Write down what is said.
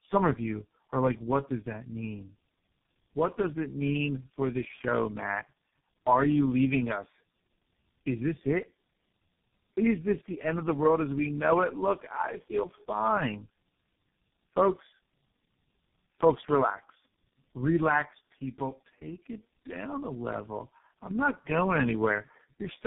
Some of you are like, what does that mean? What does it mean for the show, Matt? Are you leaving us? Is this it? Is this the end of the world as we know it? Look, I feel fine. Folks, folks, relax. Relax, people. Take it down a level. I'm not going anywhere. You're still